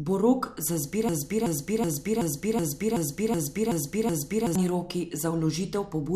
bo rok za zbiranje formalni roki za vložitev